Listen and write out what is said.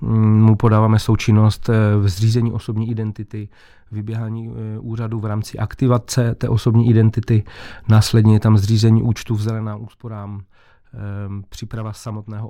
mm, mu podáváme součinnost eh, v zřízení osobní identity, vyběhání eh, úřadu v rámci aktivace té osobní identity, následně je tam zřízení účtu v zeleném úsporám, ehm, příprava samotného